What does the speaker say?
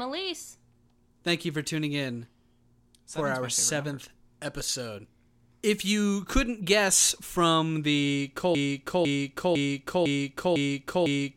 Elise. Thank you for tuning in for our seventh number. episode. If you couldn't guess from the cold